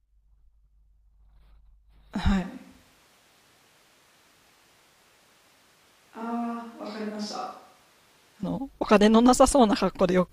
う。はい。ああ、わかりました。あの、お金のなさそうな格好でよ